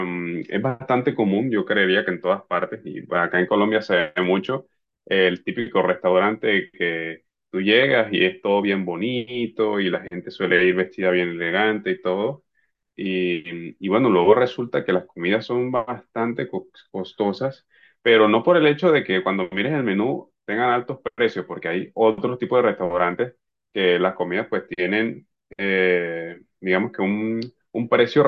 em, es bastante común, yo creería que en todas partes, y bueno, acá en Colombia se ve mucho, el típico restaurante que tú llegas y es todo bien bonito y la gente suele ir vestida bien elegante y todo, y, y bueno, luego resulta que las comidas son bastante co- costosas, pero no por el hecho de que cuando mires el menú tengan altos precios, porque hay otros tipos de restaurantes que las comidas pues tienen, eh, digamos que un, un precio